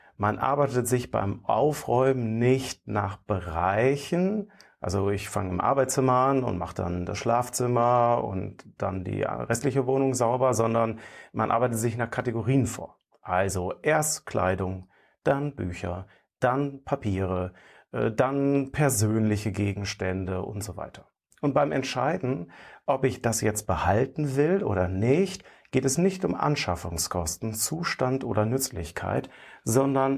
man arbeitet sich beim Aufräumen nicht nach Bereichen. Also ich fange im Arbeitszimmer an und mache dann das Schlafzimmer und dann die restliche Wohnung sauber, sondern man arbeitet sich nach Kategorien vor. Also erst Kleidung, dann Bücher, dann Papiere, äh, dann persönliche Gegenstände und so weiter. Und beim Entscheiden, ob ich das jetzt behalten will oder nicht, geht es nicht um Anschaffungskosten, Zustand oder Nützlichkeit, sondern